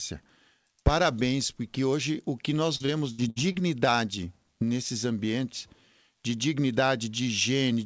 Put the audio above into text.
Parabéns, porque hoje o que nós vemos de dignidade nesses ambientes, de dignidade, de higiene,